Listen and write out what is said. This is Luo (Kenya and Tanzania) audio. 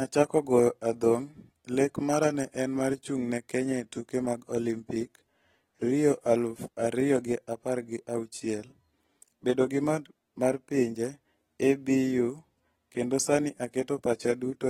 achako goyo adhong' lek mara ne en mar chung' ne Kenya e tuke mag Olimpik (Rio aluf ariyo gi apar gi auchiel), bedo gi band mar pinje (ABU) kendo sani aketo pacha duto